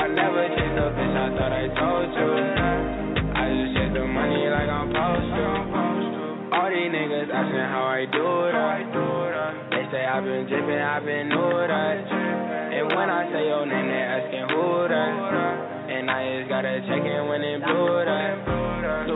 niggas asking how I do that. Uh. They say i been drippin', i been do that. Uh. And when I say your name, they asking who that. And I just gotta check in when it blew that. Uh. Little